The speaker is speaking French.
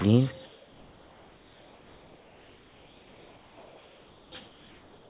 ligne.